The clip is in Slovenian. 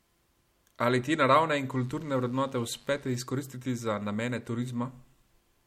Ali te naravne in kulturne vrednote uspete izkoristiti za namene turizma?